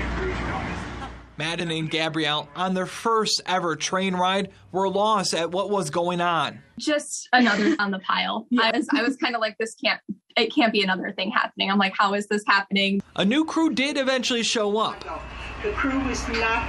Madison and Gabrielle on their first ever train ride were lost at what was going on. Just another on the pile. Yeah. I was I was kind of like this can't it can't be another thing happening. I'm like how is this happening? A new crew did eventually show up. The crew is not